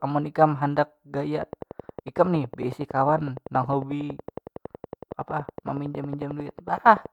amun ikam handak gaya ikam nih beisi kawan nang hobi apa meminjam minjam duit bah